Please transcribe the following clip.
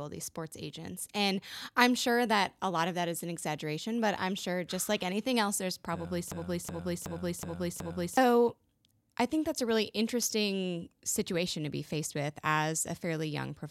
these sports agents. And I'm sure that a lot of that is an exaggeration, but I'm sure just like anything else, there's probably yeah. some So I think that's a really interesting situation to be faced with as a fairly young